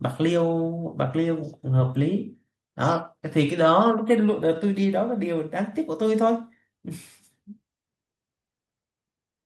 Bạc Liêu Bạc Liêu cũng hợp lý đó thì cái đó cái lượt đợt tôi đi đó là điều đáng tiếc của tôi thôi